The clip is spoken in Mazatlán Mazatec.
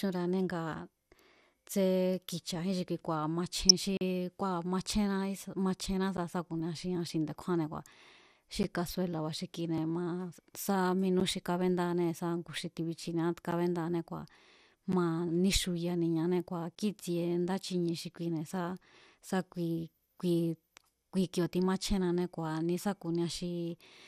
mixúnra̱ané nga tsé ki̱cha̱jín xi ki, kua̱ machjen xí kua̱ machjénná ísmachjenná ísa̱ sá ku̱nia xi an xi nde̱kjúánne̱ kua̱ xi kasuela̱ba̱ xi kine̱ma sá mínú xi kábéndáanée̱ sá ngu xi timichiniá kabéndáané kua̱ ma níxuyaniñané kíi̱tsie ndá chinie xi kuine̱ sá sá kui kui kioo̱ timáchjénnané kua̱ ni̱ ísá ku̱nia xi